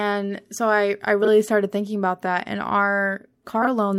And so I, I really started thinking about that and our car loan